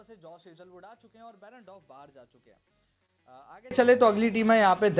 से Josh Hazlewood आ चुके हैं और बैरन डॉफ बाहर जा चुके हैं आगे चले तो अगली टीम है यहाँ पे